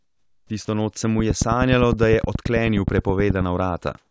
Tisto noč se mu je sanjalo, da je odklenil prepovedana vrata.